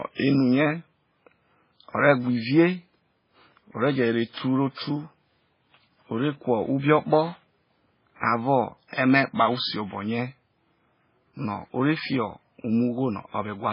chru rie o re wha ivie o re je ro etu tu o re kru ubrokpo abo eme kpa usiobo rieno o re fi ughol no o wha